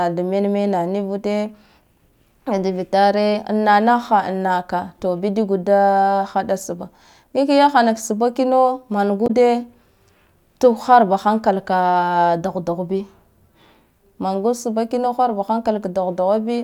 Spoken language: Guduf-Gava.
menmena nivude nivitare an nanahha an naka bidigudda haɗa sbba, ndik yahan ka sbba kino mangude tuk hwarba hankal ka guhduh bi mangud sba kino hwarba hankal ka duh duhwa bi